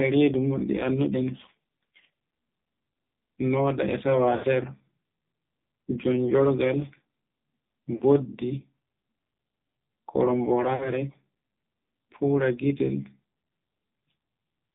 redumun no annduden, noda e tawa nder, jonjorgal, boddi, koromborare, furagitel,